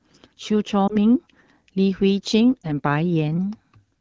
Chew Chor Meng Li Hui Cheng and Bai Yan